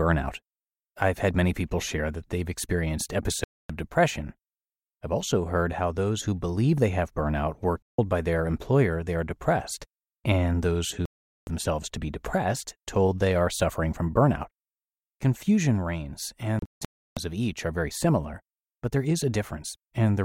burnout. I've had many people share that they've experienced episodes of depression. I've also heard how those who believe they have burnout were told by their employer they are depressed, and those who themselves to be depressed told they are suffering from burnout. Confusion reigns, and the symptoms of each are very similar but there is a difference, and the